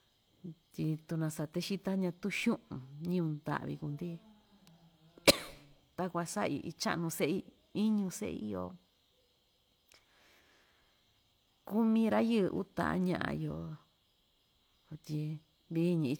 tyi tu nasate xita ñatu xu'un ñɨvɨ nda'vi kuu‑ndi takuan sa'i icha'nu se'i, iñu se'i iyo kumi ra‑yɨɨ uta'a ña'a iyo tyi viiñi